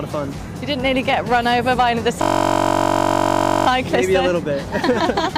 of fun. You didn't nearly get run over by any of the cyclists. Maybe a little bit.